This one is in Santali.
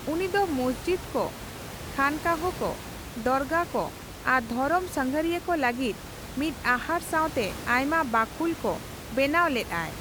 ᱩᱱᱤᱫᱚ ᱢᱚᱥᱡᱤᱫ ᱠᱚ, ᱠᱷᱟᱱᱠᱟᱦ ᱠᱚ, ᱫᱚᱨᱜᱟᱦ ᱠᱚ, ᱟᱨ ᱫᱷᱚᱨᱚᱢ ᱥᱟᱸᱜᱟᱨᱤᱭᱟᱹ ᱠᱚ ᱞᱟᱹᱜᱤᱫ ᱢᱤᱫ ᱟᱦᱟᱨ ᱥᱟᱣᱛᱮ ᱟᱭᱢᱟ ᱵᱟᱹᱠᱷᱩᱞ ᱠᱚ ᱵᱮᱱᱟᱣ ᱞᱮᱫᱼᱟᱭ ᱾